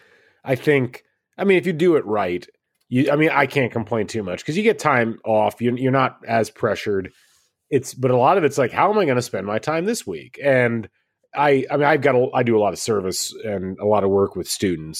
I think I mean if you do it right, you I mean I can't complain too much because you get time off. You're you're not as pressured. It's but a lot of it's like how am I going to spend my time this week and I, I mean, I've got, a, I do a lot of service and a lot of work with students